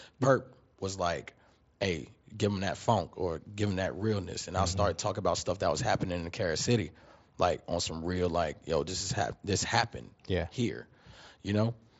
Perp was like hey, give them that funk or give them that realness. And I'll mm-hmm. start talking about stuff that was happening in Carol City, like on some real, like, yo, this is hap- this happened yeah. here, you know?